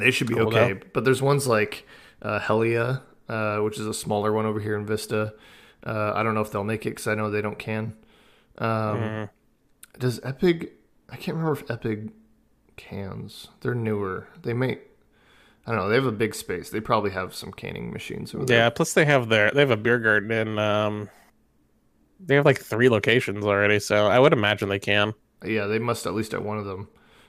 they should be okay. But there's ones like uh, Helia, uh, which is a smaller one over here in Vista. I don't know if they'll make it because I know they don't can. Um, mm. Does Epic I can't remember if Epic cans. They're newer. They make I don't know. They have a big space. They probably have some canning machines over yeah, there. Yeah. Plus, they have their they have a beer garden and um, they have like three locations already. So I would imagine they can. Yeah, they must at least at one of them.